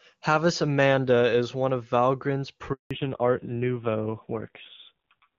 "Havis Amanda" is one of Vallgren's Parisian Art Nouveau works.